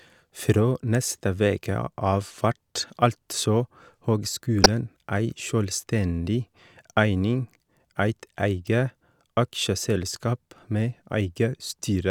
Frå neste veke av vert altså høgskulen ei sjølvstendig eining, eit eige aksjeselskap med eige styre.